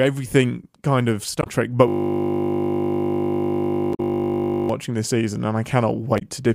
everything kind of Star Trek, but watching this season, and I cannot wait to dip